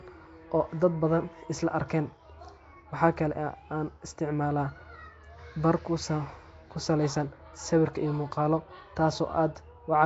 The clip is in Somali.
oo dad badan isla arkeen. Waxaa kale aan isticmaalaa barku usoo ku salaysan sawirka iyo muuqaalo taaso aad